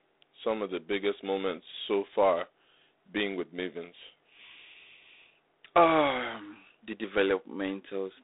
some of the biggest moments so far being with Mavin's? Um, the developmental